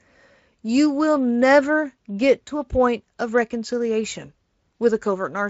You will never get to a point of reconciliation with a covert